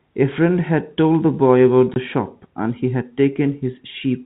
A friend had told the boy about the shop, and he had taken his sheep